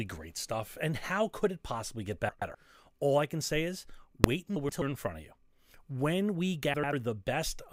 great stuff, and how could it possibly get better? All I can say is wait until we're in front of you. When we gather the best